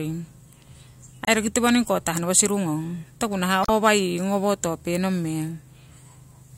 koring, aii roki tiwoning kotah nowo sirungong, toku nah owa yii ngowotopenong meng.